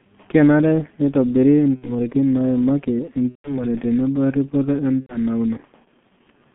Kenare neitobiri ntumoritini naimaki enkiremore tenebo erripoto endaa nauno.